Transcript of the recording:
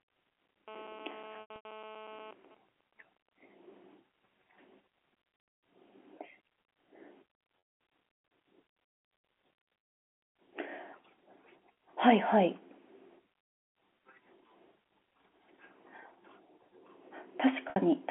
はいはい。確かに、